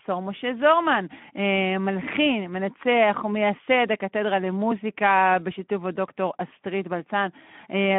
משה זורמן, אה, מלחין, מנצח ומייסד הקתדרה למוזיקה בשיתוף הדוקטור אסטרית בלצן, אה,